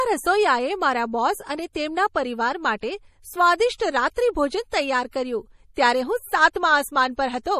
રસોઈયાએ મારા બોસ અને તેમના પરિવાર માટે સ્વાદિષ્ટ રાત્રિભોજન તૈયાર કર્યું ત્યારે હું સાતમા આસમાન પર હતો.